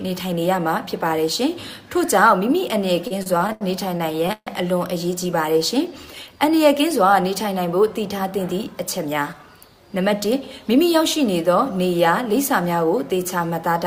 နေထိုင်နေရမှာဖြစ်ပါတယ်ရှင်။ထို့ကြောင့်မိမိအနေကင်းစွာနေထိုင်နိုင်ရန်အလွန်အရေးကြီးပါတယ်ရှင်။အနေကင်းစွာနေထိုင်နိုင်ဖို့တည်ထားသင့်သည့်အချက်များ။နံပါတ်1မိမိရောက်ရှိနေသောနေရာလိပ်စာများကိုသေချာမှတ်သားထ